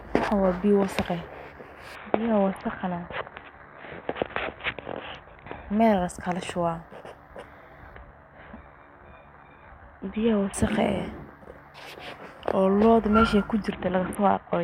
Waxan wa biyo wasaq eeh kuwasna waxa meel aya laiskaga shuba, biyo wasaq eeh oo